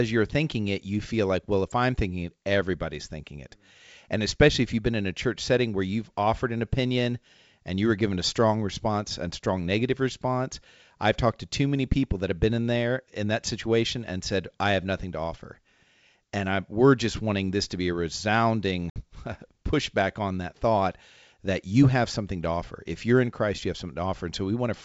you're thinking it, you feel like, well, if I'm thinking it, everybody's thinking it. And especially if you've been in a church setting where you've offered an opinion and you were given a strong response and strong negative response I've talked to too many people that have been in there in that situation and said, I have nothing to offer. And I, we're just wanting this to be a resounding pushback on that thought that you have something to offer. If you're in Christ, you have something to offer. And so we want to